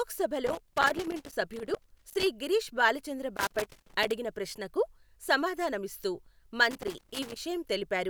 లోక్సభలో పార్లమెంటు సభ్యుడు శ్రీ గిరీష్ బాలచంద్ర బాపట్ అడిగిన ప్రశ్నకు సమాధానమిస్తూ మంత్రి ఈ విషయం తెలిపారు.